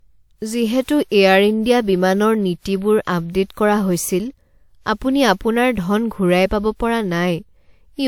যিহেতু Air India বিমানৰ নীতিবোৰ আপডেট কৰা হৈছিল, আপুনি আপোনাৰ ধন ঘূৰাই পাব পৰা নাই, ই